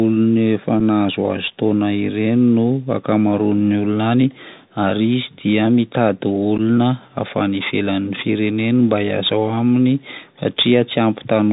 olona efa nahazohazo taona ireny no akamaroan' ny olona any, ary izy dia mitady olona avy any ivelan'ny fireneny mba hiasa ao aminy satria tsy ampy